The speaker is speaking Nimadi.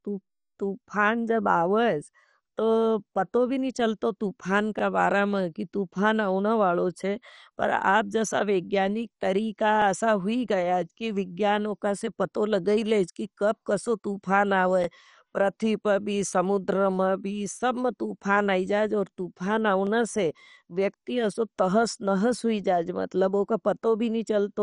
तूफान जब आओज, तो पतो भी नहीं चलतो तूफान का बारा में कि तूफान आउना वालो छे। पर आप ज़ासा विज्ञानिक तरीका असा हुई गयाज कि विज्ञानों का से पतो लगई लेज कि कप कसों तूफान आओज। प्रतिप भी, समुद्रम मा भी, सब में तूफान आउना और तूफ़ान आईना से व्यक्ति ऐसो तहस नहस हुई जहेज़। मतलब ओखा पाटो भी नी चलतो